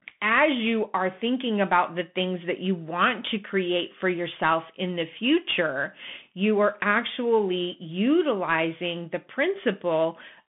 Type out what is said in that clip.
as you are thinking about the things that you want to create for yourself in the future, you are actually utilizing the principle